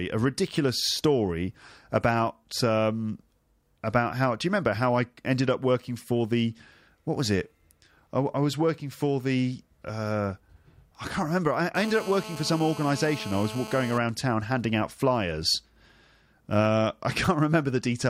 a ridiculous story about um, about how. Do you remember how I ended up working for the what was it? I, I was working for the. Uh, I can't remember. I, I, ended up working for some organisation. I was going around town handing out flyers. Uh, I can't remember the details